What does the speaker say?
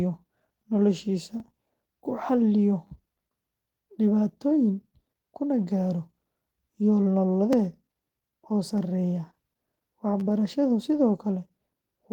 noloshiisa, ku xalliyo dhibaatooyin, kuna gaaro yoolal nololeed oo sarreeya. Waxbarashadu sidoo kale